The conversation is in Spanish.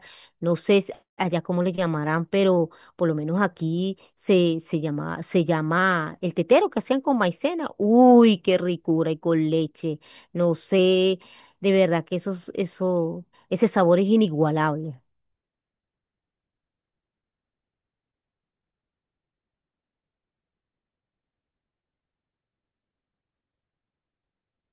no sé si allá cómo le llamarán, pero por lo menos aquí se, se llama, se llama el tetero que hacían con maicena. Uy, qué ricura y con leche. No sé, de verdad que esos, eso, ese sabor es inigualable.